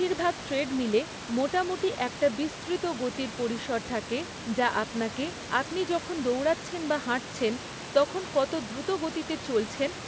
বেশিরভাগ ট্রেডমিলে মোটামুটি একটা বিস্তৃত গতির পরিসর থাকে যা আপনাকে, আপনি যখন দৌড়াচ্ছেন বা হাঁটছেন, তখন কত দ্রুত গতিতে চলছেন